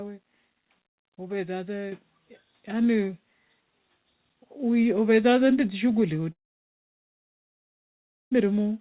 uvethanga sa yani wi, ovethanga sa nde thisughuli. nemirimo